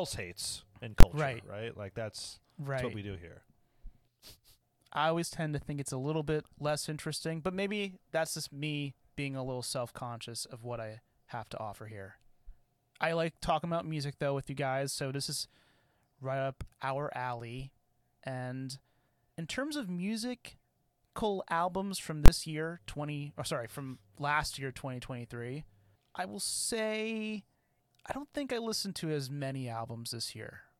else hates in culture, right? right? Like that's, right. that's what we do here. I always tend to think it's a little bit less interesting, but maybe that's just me being a little self-conscious of what I have to offer here. I like talking about music though with you guys, so this is right up our alley. And in terms of music, albums from this year, 20 or sorry, from last year 2023, I will say I don't think I listened to as many albums this year